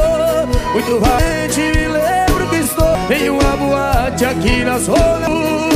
Muito vagamente me lembro que estou Em uma boate aqui na Zona